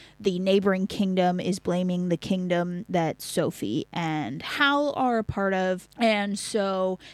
The neighboring kingdom is blaming the kingdom that Sophie and Howl are a part of, and so